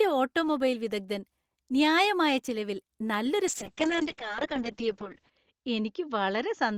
automobile വിദഗ്ധൻ ന്യായമായ ചിലവിൽ നല്ലൊരു സെക്കൻഡ് ഹാൻഡ് കാർ കണ്ടെത്തിയപ്പോൾ എനിക്ക് വളരെ